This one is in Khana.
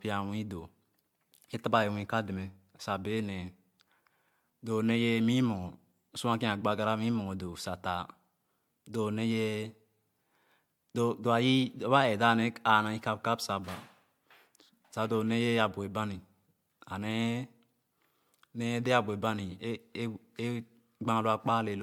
pyanwii doo a taba ye nwii kademe sa bee nee doo neye mii mugor sua ken a gbagbara miimugor doo sa taah ba sa doo ne ye abue bani a nee dɛ a bue bani gban loo ye a, kpa le